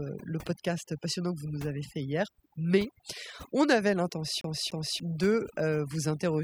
le podcast passionnant que vous nous avez fait hier mais on avait l'intention de euh, vous interroger